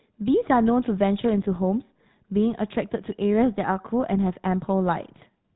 bees are known to venture into homes being attracted to areas that are cool and have ample light